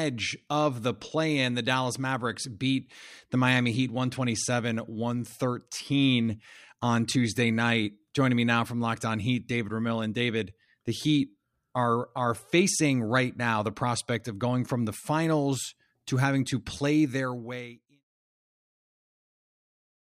edge of the play in, the Dallas Mavericks beat the Miami Heat 127 113 on Tuesday night. Joining me now from Locked On Heat, David Ramil. And David, the Heat are, are facing right now the prospect of going from the finals to having to play their way into the postseason